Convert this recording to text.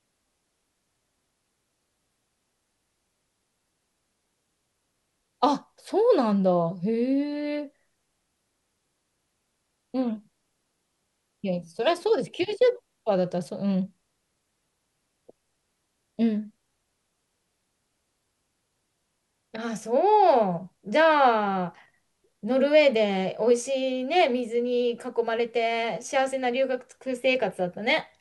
あ、そうなんだ。へえ。うん。いや、そりゃそうです。90%だったら、そう、うん。うん。あ、そう。じゃあ、ノルウェーで美味しいね、水に囲まれて幸せな留学生活だったね。